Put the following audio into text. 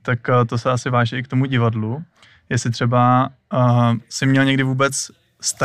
Tak eh, to se asi váží i k tomu divadlu. Jestli třeba uh, eh, si měl někdy vůbec